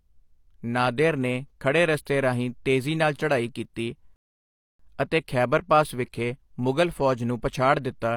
Nader ਨੇ ਖੜੇ ਰਸਤੇ ਰਾਹੀਂ ਤੇਜ਼ੀ ਨਾਲ ਚੜ੍ਹਾਈ ਕੀਤੀ ਅਤੇ ਖੈਬਰ ਪਾਸ ਵਿਖੇ ਮੁਗ਼ਲ ਫੌਜ ਨੂੰ ਪਛਾੜ ਦਿੱਤਾ